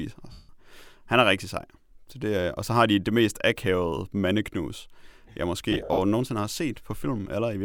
spiser og noget. Han er rigtig sej. Så det, og så har de det mest akavede mandeknus, jeg måske og nogensinde har set på film eller i